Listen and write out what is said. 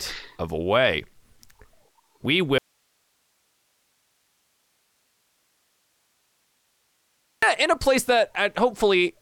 of a way. We will a in a place that uh, hopefully